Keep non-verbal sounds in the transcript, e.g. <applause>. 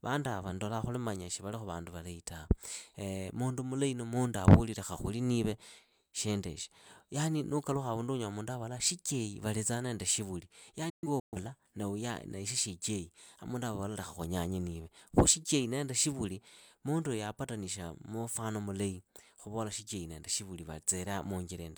Vanduava ndola khuli ni vandu valahi tawe, <hesitation> mundu mulahi ni mundu avoli lekha khuli niiwe shinduishi, yani nuukalukha havundu unyola mundu avolaa shichehi valitsaa nende shivuri. Yani iwe uvula na ishi shiichehi a mundu avola lekha khunyanye niiwe. Shichehi nende shivuli. munduuyu yapatanishaa mufano mulahi khuvola shichehi nende shivuli vatsirs muunjira